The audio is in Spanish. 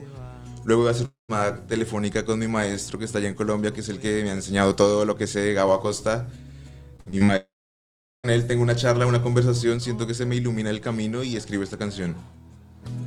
Luego voy a hacer llamada telefónica con mi maestro que está allá en Colombia, que es el que me ha enseñado todo lo que sé, Gabo Acosta. Mi maestro, él, tengo una charla, una conversación, siento que se me ilumina el camino y escribo esta canción.